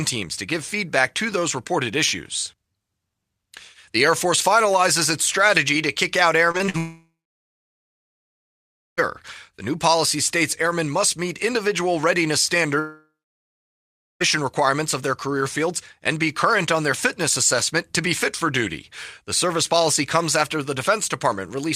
teams to give feedback to those reported issues. The Air Force finalizes its strategy to kick out airmen who year. The new policy states airmen must meet individual readiness standards, mission requirements of their career fields, and be current on their fitness assessment to be fit for duty. The service policy comes after the Defense Department released